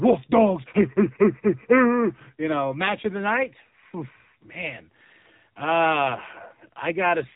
Wolf Dogs, you know, match of the night. Oof, man, uh, I gotta